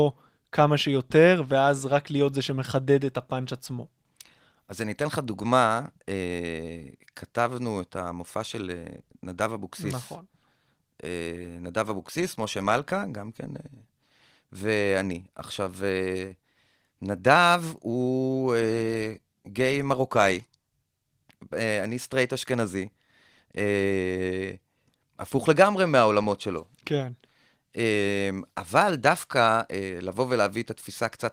כמה שיותר, ואז רק להיות זה שמחדד את הפאנץ' עצמו. אז אני אתן לך דוגמה. אה, כתבנו את המופע של אה, נדב אבוקסיס. נכון. אה, נדב אבוקסיס, משה מלכה, גם כן, אה, ואני. עכשיו, אה, נדב הוא אה, גיי מרוקאי, אה, אני סטרייט אשכנזי. אה, הפוך לגמרי מהעולמות שלו. כן. אה, אבל דווקא אה, לבוא ולהביא את התפיסה קצת